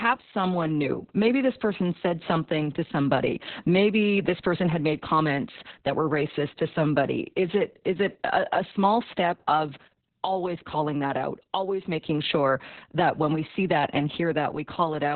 perhaps someone knew. Maybe this person said something to somebody. Maybe this person had made comments that were racist to somebody. Is it is it a, a small step of always calling that out, always making sure that when we see that and hear that, we call it